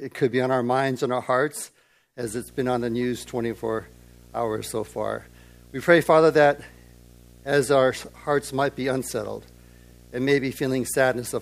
It could be on our minds and our hearts as it's been on the news 24 hours so far. We pray, Father, that as our hearts might be unsettled, and maybe feeling sadness of